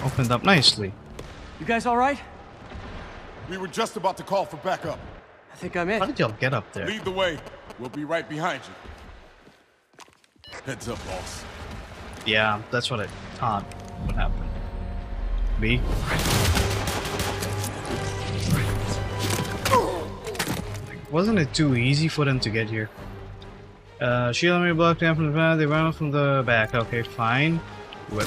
Opened up nicely. You guys all right? We were just about to call for backup. I think I'm in. How did y'all get up there? Lead the way. We'll be right behind you. Heads up, boss. Yeah, that's what I thought would happen. Me? wasn't it too easy for them to get here? Uh, shield army blocked down from the front, they ran from the back. Okay, fine. Web